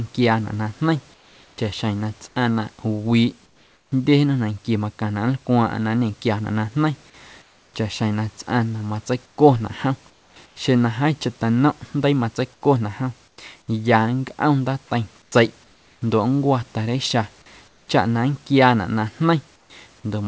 nñenquiaanaꞌ na jneiⁿ chaꞌxjeⁿ na tsꞌaⁿ na wii jndye nnom nanquie macaⁿnaꞌ nlcwaaⁿꞌaⁿ na nñequianaꞌ najneiⁿ chaꞌxjeⁿ na tsꞌaⁿ na matseiconaꞌ jom xeⁿ na jeeⁿcheⁿ teinomꞌ na jndeii matseiconaꞌ jom ya nncꞌom ndaateiⁿ tseiꞌ ndoꞌ nncwa ta̱reixa chaꞌ na nnquiaanaꞌ najneiⁿ ndoꞌ